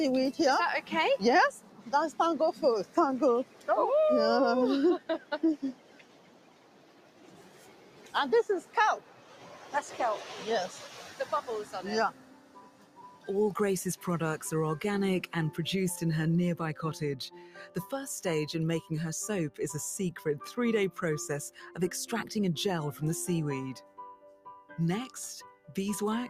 seaweed here. Is that okay? Yes, that's tango food, tango. Oh! Yeah. and this is kelp. That's kelp? Yes. The bubbles on it? Yeah. All Grace's products are organic and produced in her nearby cottage. The first stage in making her soap is a secret three day process of extracting a gel from the seaweed. Next, beeswax,